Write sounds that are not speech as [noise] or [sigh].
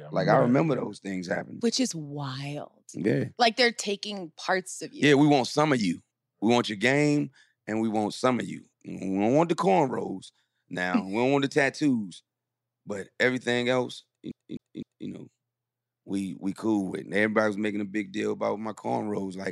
like I remember those things happening. Which is wild. Yeah. Like they're taking parts of you. Yeah, we want some of you. We want your game and we want some of you. We don't want the cornrows now. [laughs] we don't want the tattoos. But everything else, you know, we we cool with. And everybody was making a big deal about my cornrows. Like